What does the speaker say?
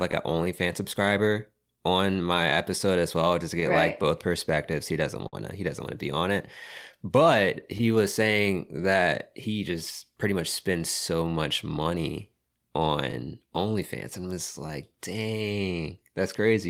like an OnlyFans subscriber on my episode as well just to get right. like both perspectives. He doesn't want to he doesn't want to be on it, but he was saying that he just pretty much spends so much money on OnlyFans and was like dang that's crazy.